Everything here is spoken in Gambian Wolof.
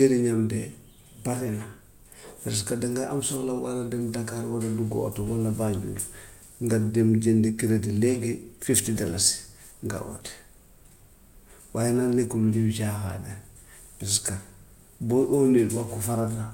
Njëriñam de bari na, parce que danga am soxla war a dem dakar, war a dugg oto, walla banjul, nga dem jëndi crédit léegi fifty dalasi nga oote. Waaye nag nekkul luy caaxaanee, parce que booy oo nit wax ko farata